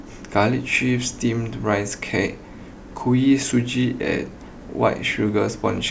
Garlic Chives Steamed Rice Cake Kuih Suji and White Sugar Sponge